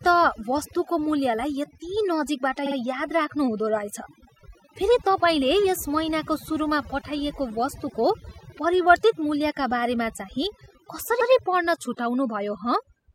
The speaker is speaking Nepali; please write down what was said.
त वस्तुको मूल्यलाई यति नजिकबाट याद राख्नुहुँदो रहेछ। फेरि तपाईँले यस महिनाको सुरुमा पठाइएको वस्तुको परिवर्तित मूल्यका बारेमा चाहिँ कसरी पढ्न छुटाउनुभयो, हँ?